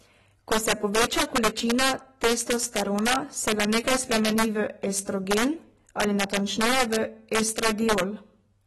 Ko se poveča količina testosterona, se ga nekaj spremeni v estrogen ali natančneje v estradiol.